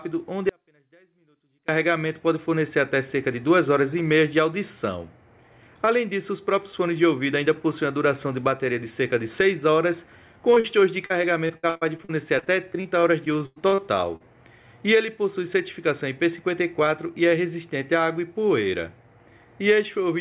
onde carregamento pode fornecer até cerca de 2 horas e meia de audição. Além disso, os próprios fones de ouvido ainda possuem a duração de bateria de cerca de 6 horas, com estojo de carregamento capaz de fornecer até 30 horas de uso total. E ele possui certificação IP54 e é resistente a água e poeira. E este foi o